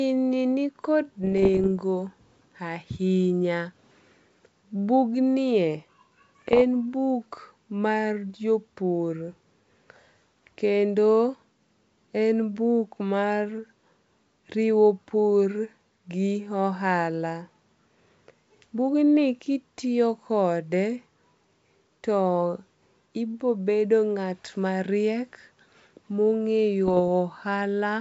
Gini ni kod nengo ahinya. Bug nie en buk mar jopur kendo en buk mar riwo pur gi ohala. Bugni kitiyo kode to ibobedo ng'at mariek mong'eyo ohala